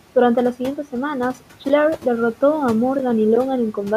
Durante las siguientes semanas, Flair derrotó a Morgan y Logan en combates